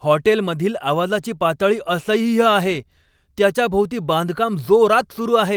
हॉटेलमधील आवाजाची पातळी असह्य आहे, त्याच्या भोवती बांधकाम जोरात सुरू